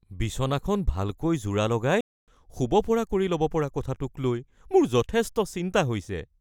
বিছনাখন ভালকৈ যোৰা লগাই শুব পৰা কৰি লব পৰা কথাটোকলৈ মোৰ যথেষ্ট চিন্তা হৈছে।